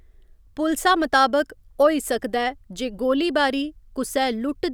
पुलसा मताबक, होई सकदा ऐ जे गोली बारी कुसै लुट्ट